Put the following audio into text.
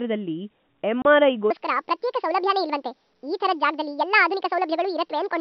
ಕೇಂದ್ರದಲ್ಲಿ ಎಂ.ಆರ್‌.ಐ.ಗೋಸ್ಕರ ಪ್ರತ್ಯೇಕ ಸೌಲಭ್ಯನೇ ಇಲ್ವಂತೆ! ಈ ಥರದ್ ಜಾಗದಲ್ಲಿ ಎಲ್ಲಾ ಆಧುನಿಕ ಸೌಲಭ್ಯಗಳೂ ಇರತ್ವೆ ಅನ್ಕೊಂಡಿದ್ದೆ